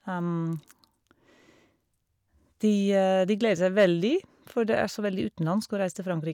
de De gleder seg veldig, for det er så veldig utenlandsk å reise til Frankrike.